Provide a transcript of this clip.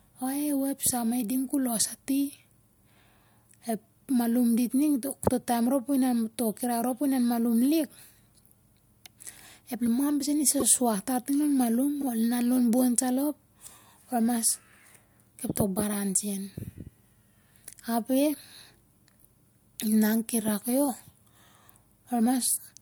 "wai, e, u, ep sa ma iding ku lo's ati? Ep malum dit ning, to'h taian rop u inan lon malum, ep limam besen i susuah tar ting lon malum. Lon bo'n sa lo, ol mas kep tok baran sen. Ap e'h". E nang ki rak. Ol mas